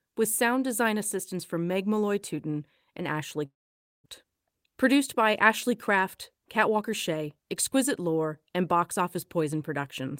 with sound design assistance from Meg Molloy Tuten and Ashlee Craft. Produced by Ashlee Craft, Kat Walker Shea, Exquisite Lore, and Box Office Poison Productions.